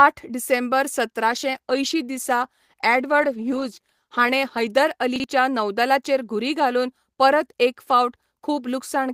आठ डिसेंबर सतराशे अंयशीं दिसा एडवर्ड ह्यूज हाणें हैदर अलीच्या नौदलाचेर घुरी घालून परत एक फावट खूब लुकसाण